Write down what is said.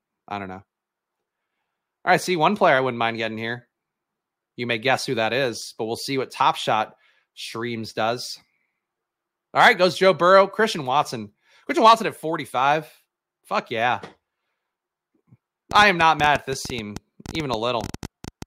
I don't know. All right, see one player I wouldn't mind getting here. You may guess who that is, but we'll see what Top Shot streams does. All right, goes Joe Burrow, Christian Watson. Christian Watson at 45. Fuck yeah. I am not mad at this team, even a little.